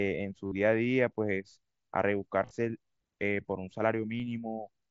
en su día a día pues a rebuscarse eh, por un salario mínimo